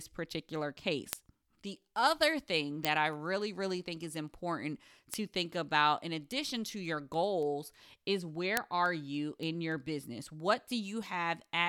particular case. The other thing that I really, really think is important to think about, in addition to your goals, is where are you in your business? What do you have